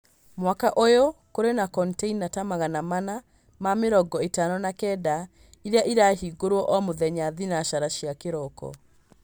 Mwaka ũyũ kũrĩ na kontĩina ta magana mana ma mĩrongo ĩtano na kenda, iria irahingũrwo o mũthenya thinacara cia kĩroko